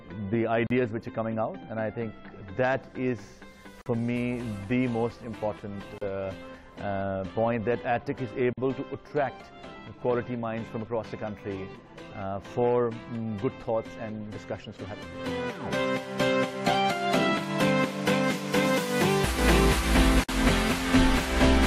the ideas which are coming out and I think that is for me the most important uh, uh, point that AdTech is able to attract quality minds from across the country uh, for um, good thoughts and discussions to happen.